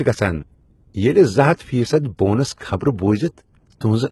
گژھان ییلِہ زٕ ہتھ فی صد بونس خبر بوزِتھ تِہنزٕ